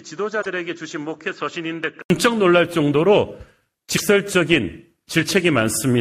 지도자들에게 주신 목회 서신인데 깜짝 놀랄 정도로 직설적인 질책이 많습니다.